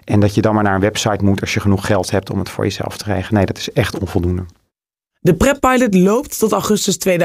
en dat je dan maar naar een website moet als je genoeg geld hebt om het voor jezelf te regelen. Nee, dat is echt onvoldoende. De PrEP-pilot loopt tot augustus